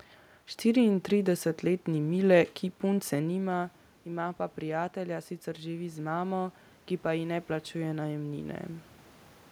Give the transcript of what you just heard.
Štiriinštiridesetletni Mile, ki punce nima, ima pa prijatelja, sicer živi z mamo, ki pa ji ne plačuje najemnine.